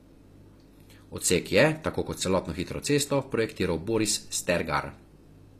Odsek je, tako kot celotno hitro cesto, projektiral Boris Stergar.